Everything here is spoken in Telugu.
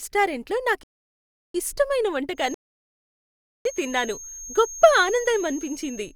రెస్టారెంట్లో నాకిష్టమైన వంటకాన్ని తిన్నాను, గొప్ప ఆనందం అనిపించింది.